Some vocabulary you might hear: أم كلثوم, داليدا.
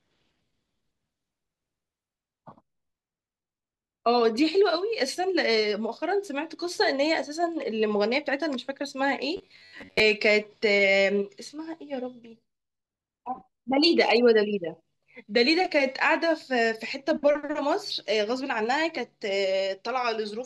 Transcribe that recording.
اه دي حلوة قوي اساسا ل- آه، مؤخرا سمعت قصة ان هي اساسا المغنية بتاعتها أنا مش فاكرة اسمها ايه آه، كانت آم، اسمها ايه يا ربي دليدة ايوه دليدة داليدا كانت قاعدة في في حتة بره مصر آه، غصب عنها كانت آه، طالعة لظروف